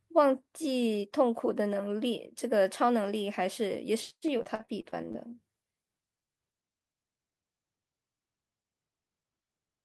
忘记痛苦的能力，这个超能力还是也是有它弊端的。